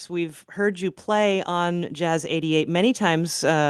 we've heard you play on Jazz 88 many times uh,